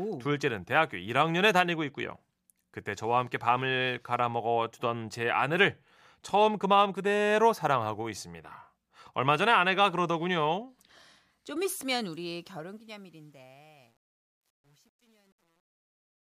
오. 둘째는 대학교 1학년에 다니고 있고요. 그때 저와 함께 밤을 갈아먹어 주던 제 아내를 처음 그 마음 그대로 사랑하고 있습니다. 얼마 전에 아내가 그러더군요. 좀 있으면 우리 결혼 기념일인데 50주년 되는 해에는 우리도